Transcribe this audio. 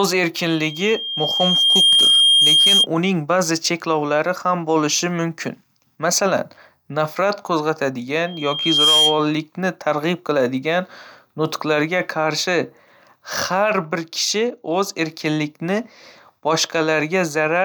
erkinligi muhim huquqdir, lekin uning baʼzi cheklovlari ham bo'lishi mumkin. Masalan, nafrat qo'zg'atadigan yoki zirovonlikni targ'ib qiladigan nutqlarga qarshi har bir kishi o'z erkinlikni boshqalarga zarar